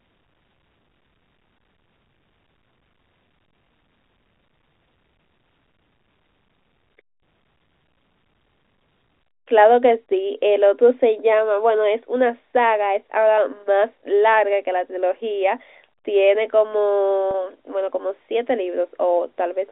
Claro que sí, el otro se llama, bueno, es una saga, es ahora más larga que la trilogía, tiene como, bueno, como siete libros o tal vez